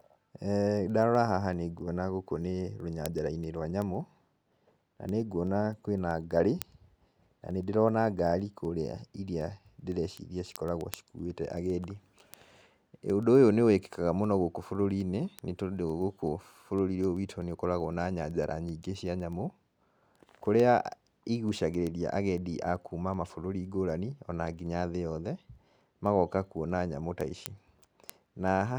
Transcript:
Ndarora haha nĩngŭona gŭkŭ nĩ rŭnyajarainĩ rwa nyamŭ, na nĩngŭona kwĩna ngarĩ, na nĩdĩrona ngari kŭrĩa irĩa dĩreciria cikoragwo cikŭŭĩte agendi, ŭndŭ ŭyŭ nĩwĩkĩkaga mŭno gŭkŭ bŭrŭriinĩ nĩtondŭ gŭkŭ bŭrŭri ŭyŭ wiitŭ nĩŭkoragwo na nyanjara nyingĩ cia nyamŭ, kŭrĩa igŭcagĩrĩria agedi a kŭŭma mabŭrŭri ngŭrani, ona nginya thĩ yothe, magoka kŭona nyamŭ ta ici. Na haha